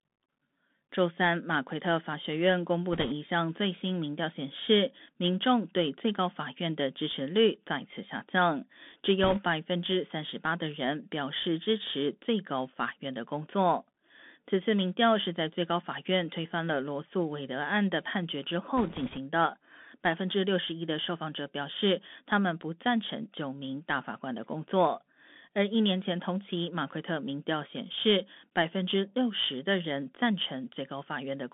周三，马奎特法学院公布的一项最新民调显示，民众对最高法院的支持率再次下降，只有百分之三十八的人表示支持最高法院的工作。此次民调是在最高法院推翻了罗素韦德案的判决之后进行的。百分之六十一的受访者表示，他们不赞成九名大法官的工作。而一年前同期，马奎特民调显示，百分之六十的人赞成最高法院的